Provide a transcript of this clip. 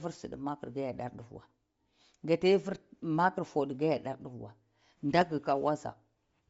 fir zide makr ka de dar dva, kataye fir tuvu makr kade dar dva da kaga waza